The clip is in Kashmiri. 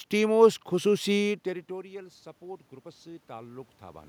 ٹیم اوس خصوٗصی ٹیریٹوریل سپورٹ گروپس سۭتۍ تعلق تھَوان۔